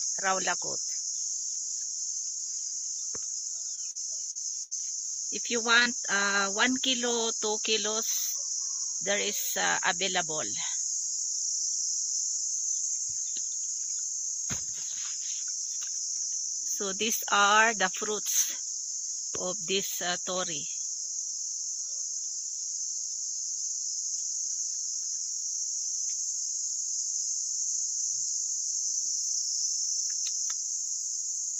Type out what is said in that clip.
Raulagot. If you want uh, 1 kilo, 2 kilos, there is uh, available. So these are the fruits of this uh, tori.